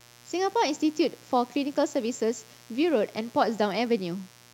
Singapore Institute for Clinical Sciences View Road and Portsdown Avenue